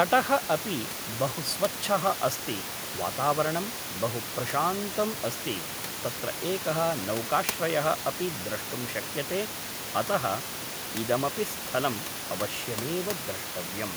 तटः अपि बहु स्वच्छः अस्ति वातावरणं बहुप्रशान्तम् अस्ति तत्र एकः नौकाश्रयः अपि द्रष्टुं शक्यते अतः इदमपि स्थलम् अवश्यमेव द्रष्टव्यम्